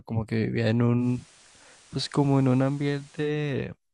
como que vivía en un, pues como en un ambiente,